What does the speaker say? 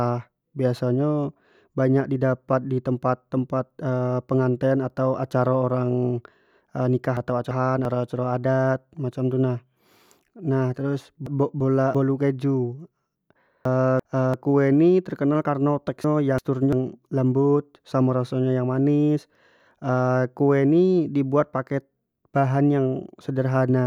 biaso nyo banyak di dapat di tempat-tempat penganten atau acaro orang nikahan atau acaro-acaro adat kek macam tu nah, nah terus bola bolu keju, kue ni terkenal kareno tekstrunyo lembut samo rasonyo yang manis kue ni di buat pake bahan yang sederhana